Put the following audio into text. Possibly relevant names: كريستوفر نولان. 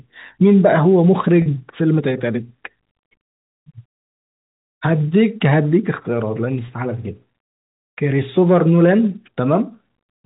مين بقى هو مخرج فيلم تايتانيك هديك هديك اختيارات لأن استحالة كده كريستوفر نولان تمام